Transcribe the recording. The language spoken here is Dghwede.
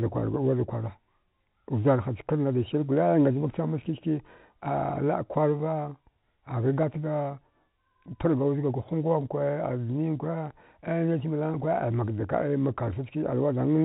kwar wirda kwara vjarha kannada sil gule ngatmak chama skiski a laə kwarva a ga gatga parəga wud zgaga hungankwa a ninkwa aya mdach milnanankwa ai makda kaɗi mak karfi njkanacha iyalwa thangi